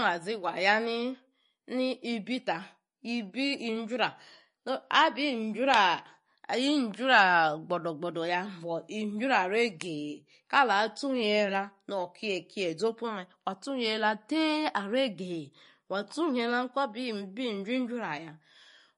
azi wa ya ni ibeta? Ibi injuara, ahabi- injuara? Injuara gbo̱do̱gbo ya, but injuara arege cala tsung yela no̱ kie kie zopu me. Wa tsung yelatearege. Wa-tsun yela kruabi bi. bi injui juara ya.